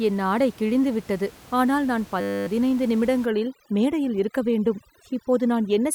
என் ஆடை கிழிந்து விட்டது ஆனால் பதினைந்து நிமிடங்களில் நான் மேடையில் இருக்க வேண்டும், இப்போ நான் என்ன செய்வேன்